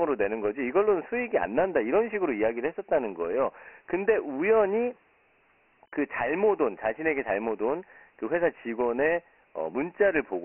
내는 거지 이걸로는 수익이 안 난다 이런 식으로 이야기를 했었다는 거예요. 근데 우연히 그 잘못 온 자신에게 잘못 온 그 회사 직원의 어 문자를